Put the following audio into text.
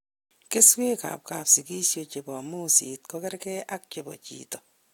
Keswekab kapsigisio che bo moset ko kergei ak che bo chito.